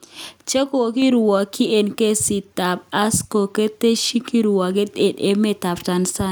Chekokirwokyin eng kesit tab Escrow keteshi kirwoget eng emet tab Tanzania